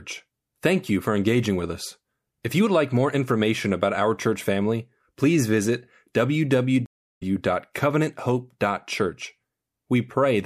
Thank you for engaging with us. If you would like more information about our church family, please visit www.covenanthope.church. We pray